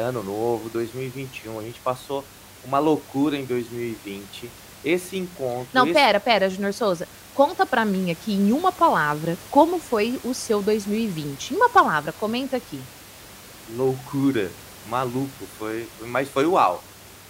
ano novo, 2021, a gente passou uma loucura em 2020. Esse encontro. Não, esse... pera, pera, Junior Souza. Conta para mim aqui, em uma palavra, como foi o seu 2020? Em uma palavra, comenta aqui. Loucura, maluco, foi, mas foi uau.